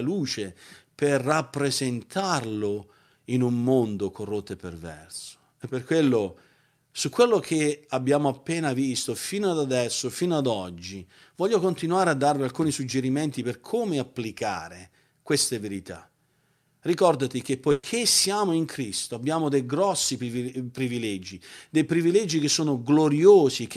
luce per rappresentarlo in un mondo corrotto e perverso. E per quello, su quello che abbiamo appena visto fino ad adesso, fino ad oggi, voglio continuare a darvi alcuni suggerimenti per come applicare queste verità. Ricordati che poiché siamo in Cristo abbiamo dei grossi privilegi, dei privilegi che sono gloriosi, che